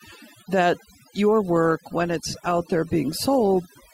that your work when it's out there being sold.